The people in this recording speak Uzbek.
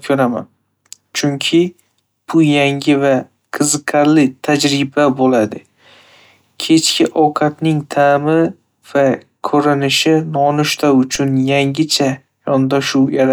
ko'raman, chunki bu yangi va qiziqarli tajriba bo'ladi. Kechki ovqatning ta'mi va ko'rinishi nonushta uchun yangicha yondashuv